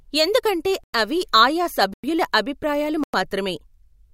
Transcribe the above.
ఎందుకంటే అవి ఆయా సభ్యుల అభిప్రాయాలు మాత్రమే.